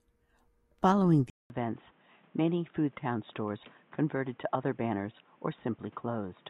Following these events, many Foodtown stores converted to other banners or simply closed.